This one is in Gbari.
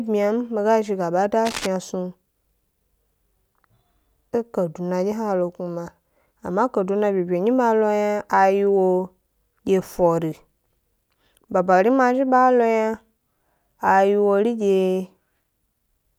byma m, mi ga zhi ga ba da shna snu e kaduna dye hna lo kuma, ama kaduna byebye nyi ma lo yna a yi wo dye fori, babari ma zhi ba lo yna a yi wori dye